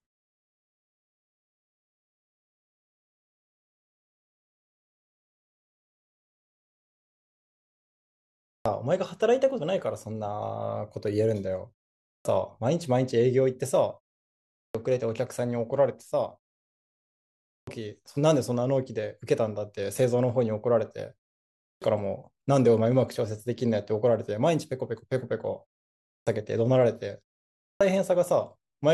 おさ、お前が働いたことないからそんなこと言えるんだよ。こさ、毎日毎日営業行ってさ、遅れてお客さんに怒られてさ、そ期、そなんでそんな納期で受けたんだって製造の方に怒られて、からも、なんでお前うまく調節できんのやって怒られて、毎日ペコペコペコペコ下げて怒鳴られて、そ大変さがさ、お前